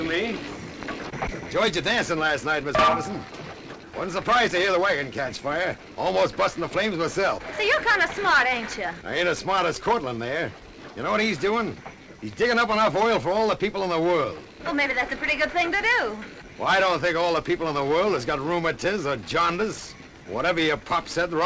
me. Enjoyed your dancing last night, Miss Robinson. Wasn't surprised to hear the wagon catch fire. Almost busting the flames myself. So you're kind of smart, ain't you? I ain't as smart as Cortlandt there. You know what he's doing? He's digging up enough oil for all the people in the world. Well, maybe that's a pretty good thing to do. Well, I don't think all the people in the world has got rheumatiz or jaundice. Whatever your pop said